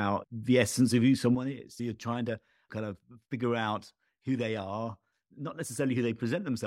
about the essence of who someone is. So you're trying to kind of figure out who they are, not necessarily who they present themselves